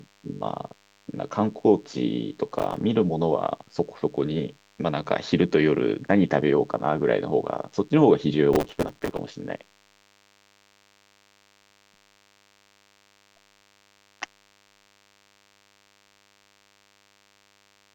まあ、な観光地とか見るものはそこそこに、まあ、なんか昼と夜何食べようかなぐらいの方が、そっちの方が比重大きくなってるかもしれない。